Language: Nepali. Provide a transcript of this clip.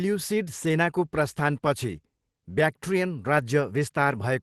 सेल्युसिड सेनाको प्रस्थानपछि, ब्याक्ट्रियन राज्य विस्तार भएको